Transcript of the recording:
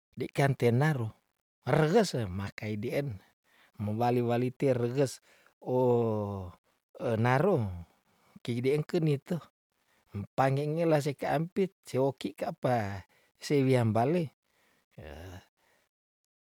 de kan tenaro eregesem makai dien me wali wali ter reges oh, naro kei de engke nite hem pange- ngela se ka ampit si oki ka pa se wiam bale heh